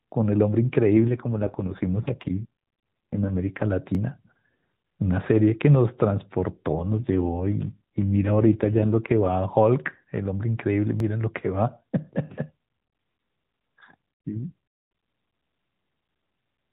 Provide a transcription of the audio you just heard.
con el hombre increíble como la conocimos aquí en América Latina, una serie que nos transportó, nos llevó y, y mira ahorita ya en lo que va Hulk, el hombre increíble, mira en lo que va. Sí,